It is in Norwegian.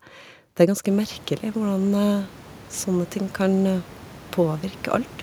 Det er ganske merkelig hvordan sånne ting kan påvirke alt.